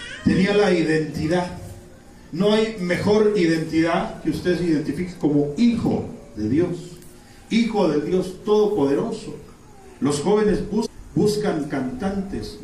Tenía la identidad. No hay mejor identidad que usted se identifique como hijo de Dios, hijo de Dios Todopoderoso. Los jóvenes buscan buscan cantantes,